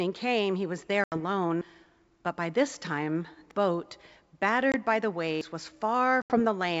came, he was there alone, but by this time the boat, battered by the waves, was far the land,